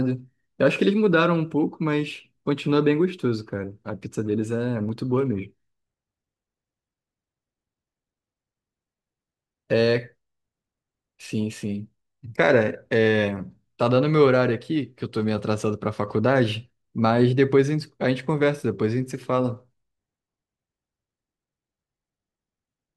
Eu acho que eles mudaram um pouco, mas continua bem gostoso, cara. A pizza deles é muito boa mesmo. É, sim, sim. Cara, é, tá dando meu horário aqui, que eu tô meio atrasado pra faculdade, mas depois a gente a gente conversa, depois a gente se fala.